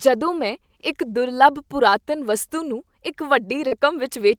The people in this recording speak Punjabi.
ਜਦੋਂ ਮੈਂ ਇੱਕ ਦੁਰਲੱਭ ਪੁਰਾਤਨ ਵਸਤੂ ਨੂੰ ਇਕ ਵੱਡੀ ਰਕਮ ਵਿਚ